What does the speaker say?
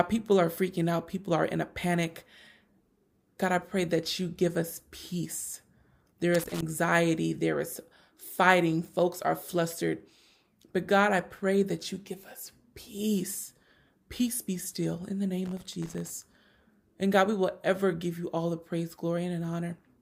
people are freaking out. People are in a panic. God, I pray that you give us peace. There is anxiety. There is fighting. Folks are flustered. But God, I pray that you give us peace. Peace be still in the name of Jesus. And God, we will ever give you all the praise, glory, and honor,